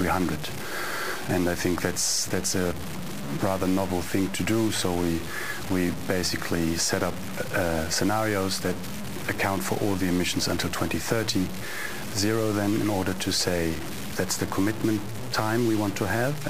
2300. And I think that's that's a rather novel thing to do. So we we basically set up uh, scenarios that account for all the emissions until 2030, zero then in order to say that's the commitment time we want to have,